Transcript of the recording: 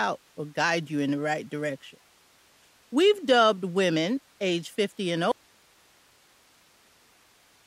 out or guide you in the right direction. We've dubbed women age 50 and